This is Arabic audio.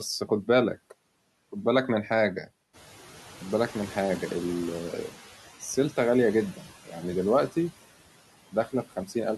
بس خد بالك خد بالك من حاجة خد بالك من حاجة ال- السلطة غالية جدا يعني دلوقتي داخلة في خمسين ألف